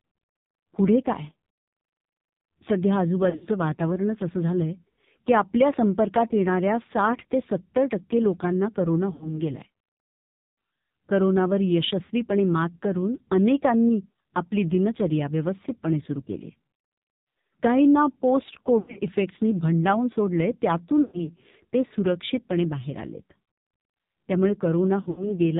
पुढे काय सध्या आजूबाजूचं वातावरणच असं झालंय की आपल्या संपर्कात येणाऱ्या साठ ते सत्तर टक्के लोकांना करोना गेलाय करोनावर यशस्वीपणे मात करून अनेकांनी आपली दिनचर्या व्यवस्थितपणे सुरू केली काहींना पोस्ट कोविड इफेक्ट्सनी भंडावून सोडलंय त्यातूनही ते सुरक्षितपणे बाहेर आलेत त्यामुळे करोना होऊन गेला